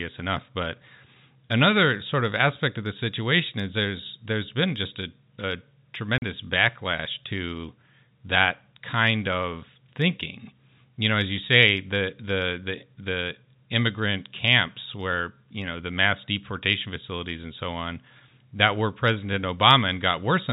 enough. But another sort of aspect of the situation is there's there's been just a, a tremendous backlash to that kind of thinking. You know, as you say, the the the the immigrant camps where you know the mass deportation facilities and so on that were President Obama and got worse